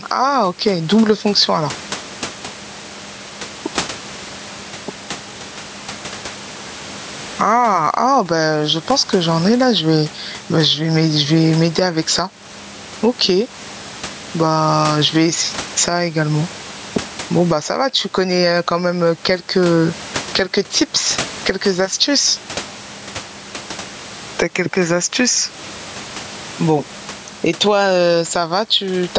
Ah, ok. Double fonction alors. Ah, ah, ben, je pense que j'en ai là. Je vais, ben, je vais m'aider je vais m'aider avec ça. Ok. Bah, je vais essayer ça également. Bon, bah ça va, tu connais euh, quand même euh, quelques, quelques tips, quelques astuces. T'as quelques astuces? Bon. Et toi, euh, ça va? Tu t'as